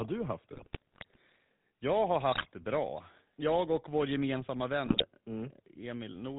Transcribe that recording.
har du haft det? Jag har haft det bra. Jag och vår gemensamma vän mm. Emil